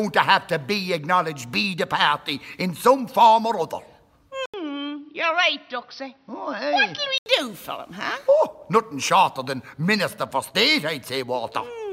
going to have to be acknowledged, be the party, in some form or other. Hmm, you're right, Duxey. Eh? Oh, What'll we do for him, huh? Oh, nothing shorter than Minister for State, I'd say, Walter.